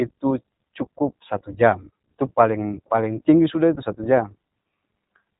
itu cukup satu jam! Itu paleng paleng-tinggi suda itu satu jam,